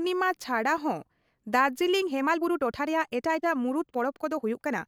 ᱯᱩᱨᱱᱤᱢᱟ ᱪᱷᱟᱰᱟ ᱦᱚᱸ ᱫᱟᱨᱡᱤᱞᱤᱥ ᱦᱮᱢᱟᱞ ᱵᱩᱨᱩ ᱴᱚᱴᱷᱟ ᱨᱮᱭᱟᱜ ᱮᱴᱟᱜ ᱮᱴᱟᱜ ᱢᱩᱲᱩᱫ ᱯᱚᱨᱚᱵ ᱠᱚᱫᱚ ᱦᱩᱭᱩᱜ ᱠᱟᱱᱟ